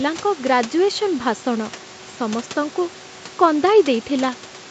ପିଲାଙ୍କ ଗ୍ରାଜୁଏସନ୍ ଭାଷଣ ସମସ୍ତଙ୍କୁ କନ୍ଦାଇ ଦେଇଥିଲା।